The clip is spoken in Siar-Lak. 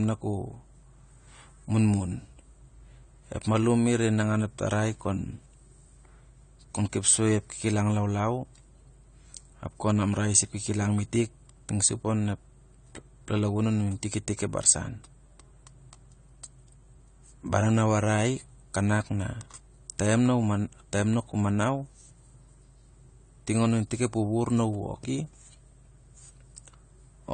Em malam i re nangan eo tarai kon keosui eo kikilane lalalau ao kon a arai is eo kikilang metik pnep lalaun anun i tik go marasan. Baran na a arai kanak na eo taim na ku manau ting ia i tik eo wawar na u woki,